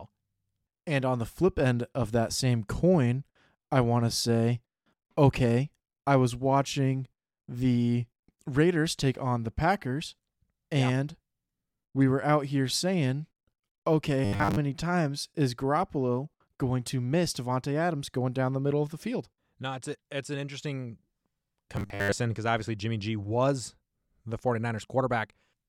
And on the flip end of that same coin, I want to say, okay, I was watching the Raiders take on the Packers and we were out here saying, okay, how many times is Garoppolo going to miss Davante Adams going down the middle of the field? No, it's a, it's an interesting comparison because obviously Jimmy G was the 49ers quarterback.